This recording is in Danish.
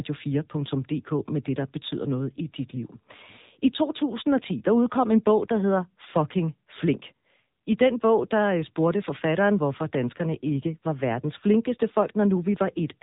radio4.dk med det, der betyder noget i dit liv. I 2010, der udkom en bog, der hedder Fucking Flink. I den bog, der øh, spurgte forfatteren, hvorfor danskerne ikke var verdens flinkeste folk, når nu vi var et